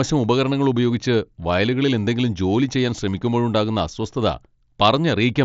ഉപകരണങ്ങൾ ഉപയോഗിച്ച് വയലുകളിൽ എന്തെങ്കിലും ജോലി ചെയ്യാൻ ശ്രമിക്കുമ്പോഴുണ്ടാകുന്ന അസ്വസ്ഥത പറഞ്ഞറിയിക്കാൻ